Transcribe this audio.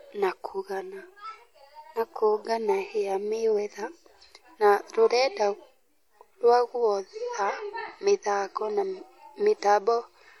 na kũgana ya mayweather na rũrenda rwa gũotha mĩthako na mĩtambo